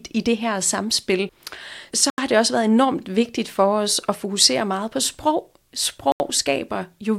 i det her samspil, så har det også været enormt vigtigt for os at fokusere meget på sprog sprog skaber jo